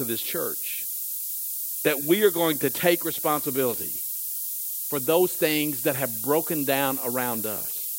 this church. That we are going to take responsibility for those things that have broken down around us.